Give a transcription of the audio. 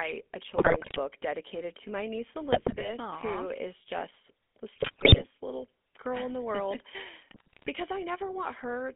write a children's book dedicated to my niece Elizabeth, Aww. who is just the sweetest little girl in the world. because I never want her